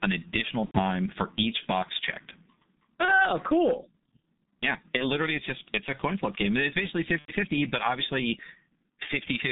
an additional time for each box checked. Oh, cool. Yeah, it literally it's just it's a coin flip game. It's basically 50-50, but obviously 50-50